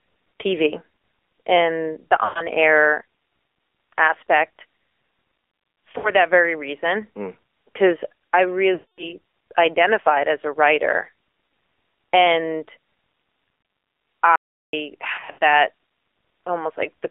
TV, and the on-air aspect for that very reason because hmm. mm. I really identified as a writer and I had that almost like the